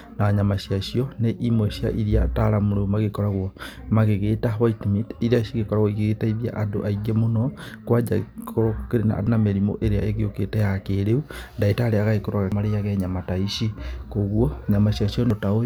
Na nyama ciacio nĩ imwe cia iria ataramu rĩu magĩkoragwo magĩgĩta white meat, iria cigĩkoragwo igĩgĩteithia andũ aingĩ mũno, kwanja kũngĩkorwo gũkurĩ na andũ na mĩrimũ ĩrĩa ĩgĩũkĩte ya kĩrĩu. Ndagĩtarĩ agagĩkorwo marĩage nyama ta ici. Kogwo nyama ciacio ta